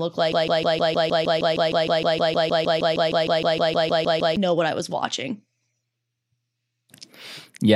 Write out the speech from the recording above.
looked like know what I was watching.